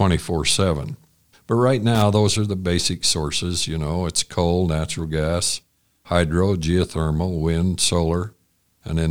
24/7 but right now those are the basic sources you know it's coal natural gas hydro geothermal wind solar and in